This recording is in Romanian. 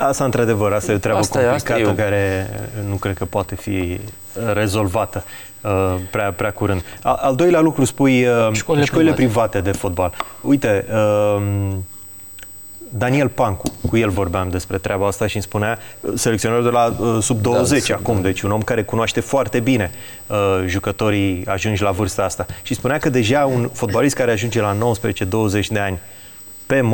asta, într-adevăr, asta e o treabă asta, complicată asta care nu cred că poate fi uh, rezolvată uh, prea, prea curând. A, al doilea lucru, spui uh, școlile, școlile private. private de fotbal. Uite, uh, Daniel Pancu, cu el vorbeam despre treaba asta și îmi spunea uh, selecționerul de la uh, sub 20 da, acum, da. deci un om care cunoaște foarte bine uh, jucătorii ajungi la vârsta asta. Și spunea că deja un fotbalist care ajunge la 19-20 de ani uh, pe